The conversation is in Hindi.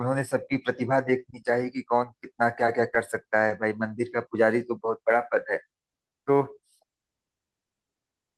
उन्होंने सबकी प्रतिभा देखनी चाहिए कि कौन कितना क्या क्या कर सकता है भाई मंदिर का पुजारी तो बहुत बड़ा पद है तो